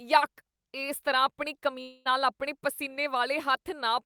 York. ਇਸ ਤਰ੍ਹਾਂ ਆਪਣੀ ਕਮੀਜ਼ ਨਾਲ ਆਪਣੇ ਪਸੀਨੇ ਵਾਲੇ ਹੱਥ ਨਾ